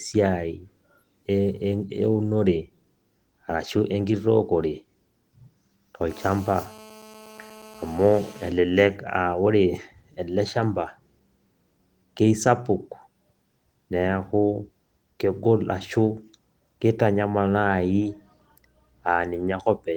esiai eunore arashu enkitookore, tolchamba, amu elelek ah ore ele shamba, kisapuk, neeku kegol ashu kitanyamal nai aninye ake openy,